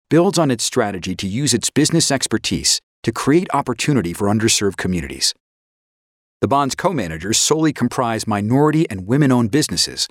builds on its strategy to use its business expertise to create opportunity for underserved communities. The bond's co managers solely comprise minority and women owned businesses,